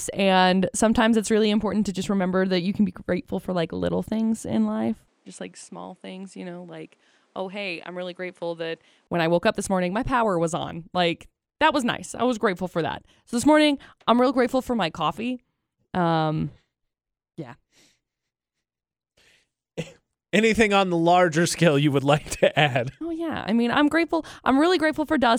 And sometimes it's really important to just remember that you can be grateful for like little things in life, just like small things, you know, like, oh, hey, I'm really grateful that when I woke up this morning, my power was on. Like, that was nice. I was grateful for that. So this morning, I'm real grateful for my coffee. Um, yeah. Anything on the larger scale you would like to add? Oh yeah, I mean, I'm grateful. I'm really grateful for